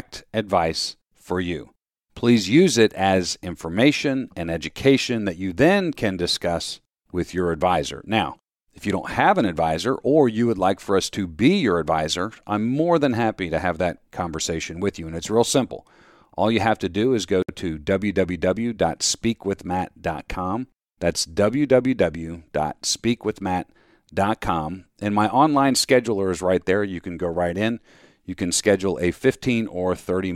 advice for you. Please use it as information and education that you then can discuss with your advisor. Now, if you don't have an advisor or you would like for us to be your advisor, I'm more than happy to have that conversation with you. And it's real simple. All you have to do is go to www.speakwithmatt.com. That's www.speakwithmatt.com. And my online scheduler is right there. You can go right in. You can schedule a 15 or 30